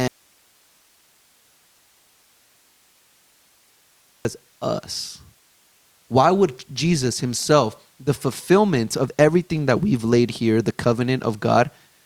and says us. Why would Jesus himself, the fulfillment of everything that we've laid here, the covenant of God,